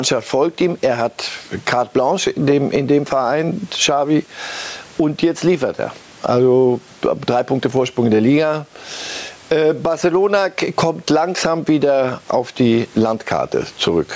Mannschaft folgt ihm, er hat carte blanche in dem, in dem Verein, Xavi, und jetzt liefert er. Also drei Punkte Vorsprung in der Liga äh, Barcelona kommt langsam wieder auf die Landkarte zurück.